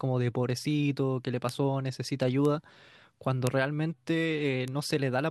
como de pobrecito, ¿qué le pasó? Necesita ayuda cuando realmente eh, no se le da la